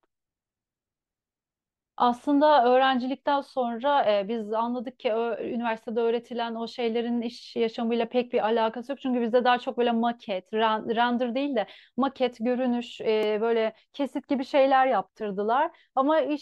Aslında öğrencilikten sonra e, biz anladık ki ö- üniversitede öğretilen o şeylerin iş yaşamıyla pek bir alakası yok. Çünkü bizde daha çok böyle maket, ren- render değil de maket, görünüş, e, böyle kesit gibi şeyler yaptırdılar. Ama iş